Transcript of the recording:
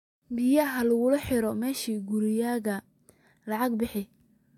Biya liikuxire mesha kurigeyga ila lacag bixiya.